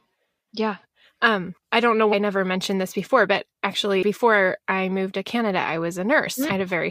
Yeah. Um, I don't know why I never mentioned this before, but actually, before I moved to Canada, I was a nurse. Mm. I had a very